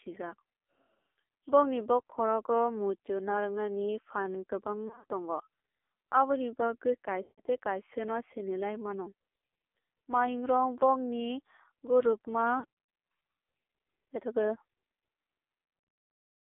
sijak. Bongni bokhrogo muitu naragnani fan kwbangma tongo aboni bagwui kaisa kaisa no sinilai mano. Mayung rok bongni gurukma